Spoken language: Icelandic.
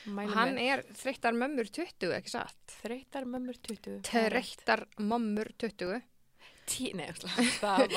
Mælum og hann er þreytar mömmur 20, ekki satt? Þreytar mömmur 20 Þreytar mömmur 20 Tí, nei, það var